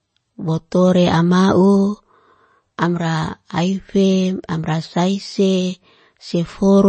botore amau, amra aifem, amra sayse. Seforuklohok